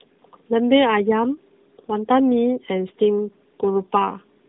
Lemper Ayam Wantan Mee and Steamed Garoupa